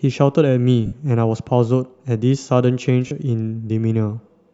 he shouted at me and I was puzzled at this sudden change in demeanour